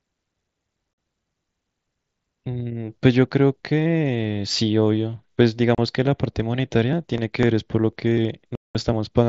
Mm, Pues yo creo que sí, obvio. Pues digamos que la parte monetaria tiene que ver es por lo que nosotros estamos